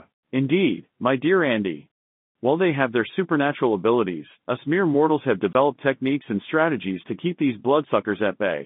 Indeed, my dear Andy. While they have their supernatural abilities, us mere mortals have developed techniques and strategies to keep these bloodsuckers at bay.